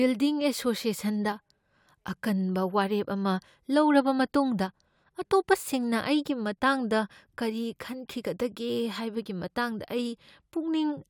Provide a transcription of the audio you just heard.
building ꯑꯦꯁꯣꯁꯤꯌꯦꯁꯟꯗ ꯑꯀꯟꯕ ꯋꯥꯔꯦꯞ ꯑꯃ ꯂꯧꯔꯕ ꯃꯇꯨꯡꯗ ꯑꯇꯣꯞꯄꯁꯤꯡꯅ ꯑꯩꯒꯤ ꯃꯇꯥꯡꯗ ꯀꯔꯤ ꯈꯟꯈꯤꯒꯗꯒꯦ ꯍꯥꯏꯕꯒꯤ ꯃꯇꯥꯡꯗ ꯑꯩ ꯄꯨꯛꯅꯤꯡ